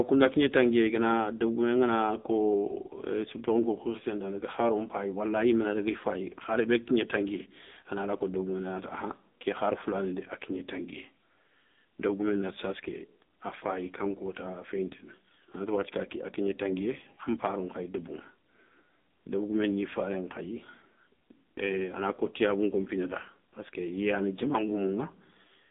kounda kigne tangiye igana debegoumée ngana ko siby tokho nko kou khirsé nda adaga kharou npayi wala yimé na dagui fay, kharé bé, ga kigné tanguiyé, ana ra ko débé goumé ndaé anati ahan ké kharé foulané dé a kigné tanguiyé. Débégoumé nati sassa ké, a fayi kan kota féyinténi, anati wathia ké a kigné tanguiyé an parou nkhayi, débouŋa, débégoumé ni faré nkhayi, é a nako tiyabou nko pinada, passk i yana diaman ngoumou ŋa,